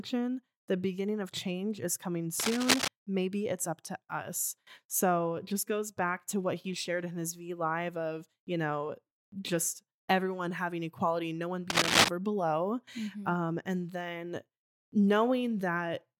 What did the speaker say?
attention. The beginning of change is coming soon. Maybe it's up to us. So just goes back to what he shared in his V Live of, you know, just everyone having equality, no one being above or below. Mm-hmm. Um, and then knowing that